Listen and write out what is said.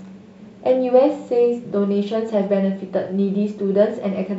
N U S says donations have benefited needy students and